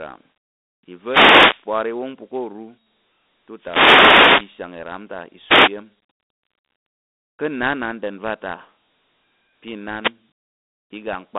ìram ìvar ìpəpar i wong pa̱ ka̱ ô ru te ɓu utarok i ga i shak ìram ta i suk iyam, ka̱ nna nnanɗər va ta pa̱ inan i ga